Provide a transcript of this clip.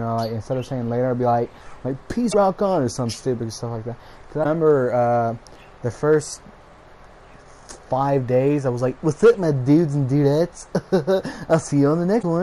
know, like instead of saying later, I'd be like like peace rock on, or some stupid stuff like that. Cause remember uh, the first five days, I was like, what's up, my dudes and dudettes? I'll see you on the next one